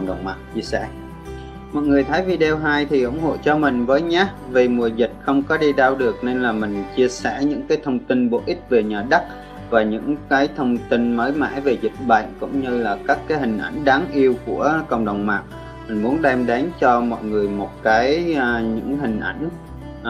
cộng đồng mạng chia sẻ. Mọi người thấy video hay thì ủng hộ cho mình với nhé Vì mùa dịch không có đi đâu được nên là mình chia sẻ những cái thông tin bổ ích về nhà đất và những cái thông tin mới mẻ về dịch bệnh cũng như là các cái hình ảnh đáng yêu của cộng đồng mạng mình muốn đem đến cho mọi người một cái à, những hình ảnh